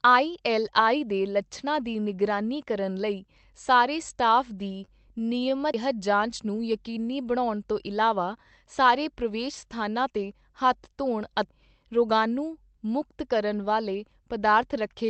ILI ਦੇ ਲੱਛਣਾਂ ਦੀ ਨਿਗਰਾਨੀ ਕਰਨ ਲਈ ਸਾਰੇ ਸਟਾਫ਼ ਦੀ ਨਿਯਮਤ ਸਿਹਤ ਜਾਂਚ ਨੂੰ ਯਕੀਨੀ ਬਣਾਉਣ ਤੋਂ ਇਲਾਵਾ ਸਾਰੇ ਪ੍ਰਵੇਸ਼ ਸਥਾਨਾਂ ਤੇ ਹੱਥ ਧੋਣ ਅਤੇ ਰੋਗਾਣੂ ਮੁਕਤ ਕਰਨ ਵਾਲੇ ਪਦਾਰਥ ਰੱਖੇ